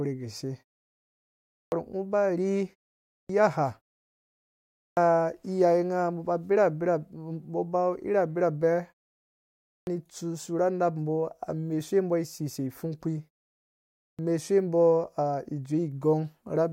akorhe gese bor ngɔ ba rhi yaha ah nayenga mbo ba brabrab-uh-u-mbɔ ba ira bribɛ kani tsu su na nap mbɔ amesuwe mbɔ isisei pfung kpi amesuwe mbɔ idzowe igong ra